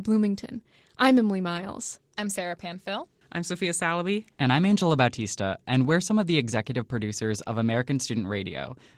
Bloomington. I'm Emily Miles. I'm Sarah Panfil. I'm Sophia Salaby. And I'm Angela Bautista, and we're some of the executive producers of American Student Radio,